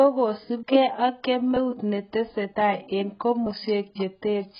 kokosupke ak kemeut ne tese tai eng' komaswek cheterchin